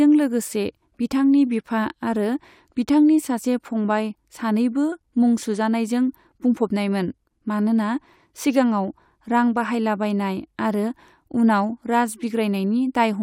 लोगोसे, बिथांनि बिफा आरो बिथांनि सासे फंबाइ सानैबो मुं सुजानायजों बुंफबनायमोन मानोना सिगाङाव रां बाहायलाबायनाय आरो उनाव राज बिग्रायनायनि दाय